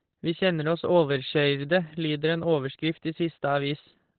"Vi kjenner oss overkøyrde" , lyder en overskrift i siste avis.